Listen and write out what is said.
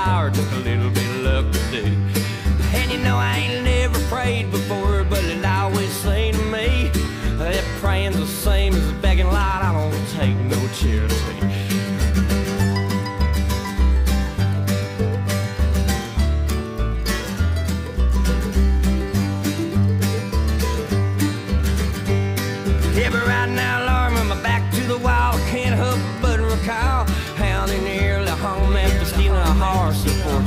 Lord, just a little bit of luck to do. And you know, I ain't never prayed before. man's the same as begging light. I don't take no charity. Yeah, but right now, alarm with my back to the wall. Can't help but recall hounding nearly hung man for stealing a horse in Fort